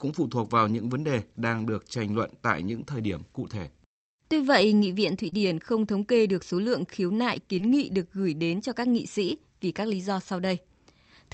cũng phụ thuộc vào những vấn đề đang được tranh luận tại những thời điểm cụ thể. Tuy vậy, Nghị viện Thụy Điển không thống kê được số lượng khiếu nại kiến nghị được gửi đến cho các nghị sĩ vì các lý do sau đây.